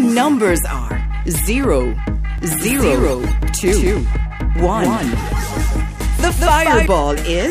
numbers are 0, 0, 2, 1. The fireball is